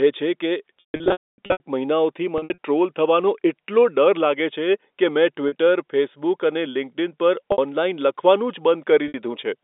છે કે, છેલ્લા કેટલાક મહિનાઓથી મને ટ્રૉલ થવાનો એટલો ડર લાગે છે કે મેં ટ્વિટર, ફેસબુક અને લિંક્ડઈન પર ઓનલાઈન લખવાનું જ બંધ કરી દીધું છે.